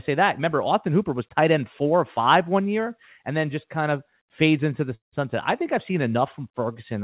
say that, remember, Austin Hooper was tight end four or five one year and then just kind of fades into the sunset. I think I've seen enough from Ferguson.